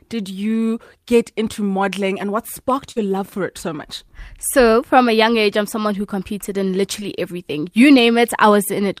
did you get into modeling and what sparked your love for it so much? So, from a young age, I'm someone who competed in literally everything. You name it, I was in it